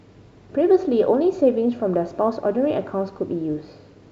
previously only savings from their Spouse's Ordinary accounts could be used